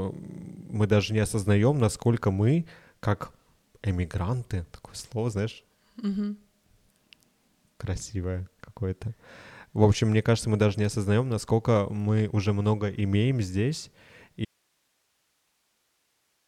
мы даже не осознаем, насколько мы, как эмигранты, такое слово, знаешь, угу. красивое какое-то. В общем, мне кажется, мы даже не осознаем, насколько мы уже много имеем здесь.